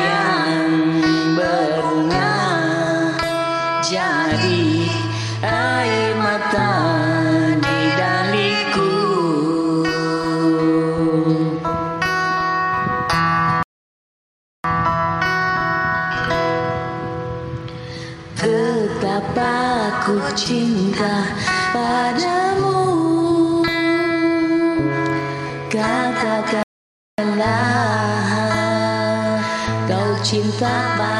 betapa aku cinta padamu Katakanlah kau cinta